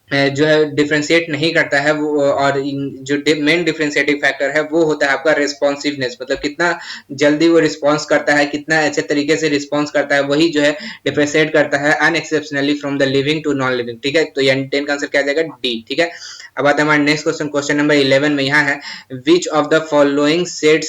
जो है डिफ्रेंशिएट नहीं करता है वो और जो मेन डिफ्रेंशिएटिंग फैक्टर है वो होता है आपका रिस्पॉन्सिवनेस मतलब कितना जल्दी वो रिस्पॉन्स करता है कितना अच्छे तरीके से रिस्पॉन्स करता है वही जो है डिफ्रेंशिएट करता है unexceptionally from the living to non living ठीक है तो टेन का आंसर क्या जाएगा डी ठीक है अब आते है next question question number eleven में यहाँ है which of the following sets